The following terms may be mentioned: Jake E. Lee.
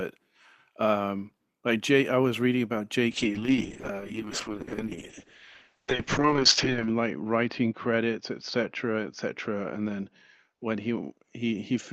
But um, like Jay, I was reading about Jake E. Lee. Uh, he was one, and he, they promised him like writing credits, etc., etc., and then when he he he